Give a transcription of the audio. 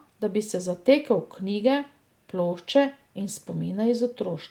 da bi se zatekel v knjige, plošče in spomine iz otroštva.